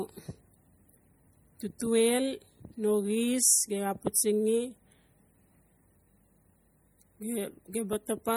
tutuel no xis gem xa putsangi gem ba tapas